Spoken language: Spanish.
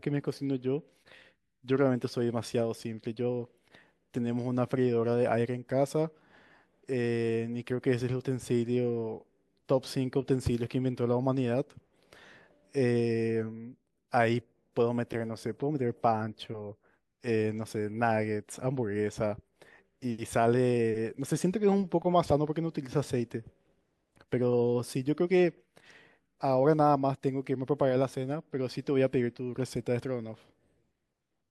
que me cocino yo, yo realmente soy demasiado simple. Yo tenemos una freidora de aire en casa, eh, y creo que ese es el utensilio, top 5 utensilios que inventó la humanidad. Em, ahí puedo meter, no sé, puedo meter pancho, eh, no sé, nuggets, hamburguesa, y sale, no sé, siento que es un poco más sano porque no utiliza aceite, pero sí, yo creo que... Ahora nada más tengo que irme a preparar la cena, pero sí te voy a pedir tu receta de Strogonoff.